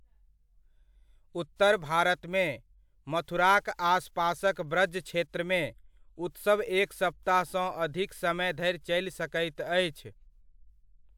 उत्तर भारतमे, मथुराक आसपासक ब्रज क्षेत्रमे, उत्सव एक सप्ताहसँ अधिक समय धरि चलि सकैत अछि।